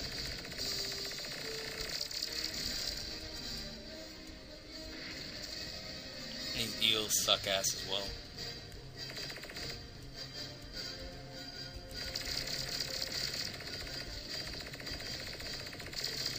These eels suck ass as well.